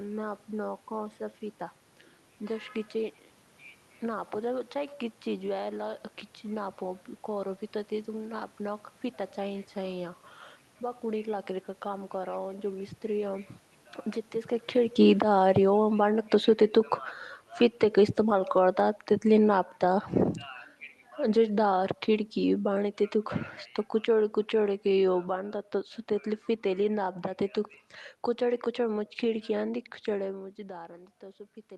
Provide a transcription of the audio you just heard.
नपनोका होन. जेतु लिया आमे कोतुई चिजा के दुरे नापु या